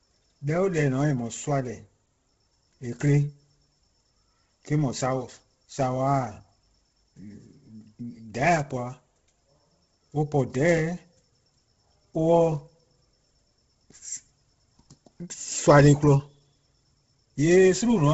:yee' eh kpon-eh. eh-: 'dhu saworn-a :dhororn'+-a po-a. Or po :dhororn'+ or 'ye soa-deh+ kpon. :yee' :gwie: :eh :ne-a